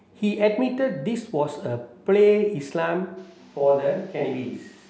he admitted this was a play Islam for the cannabis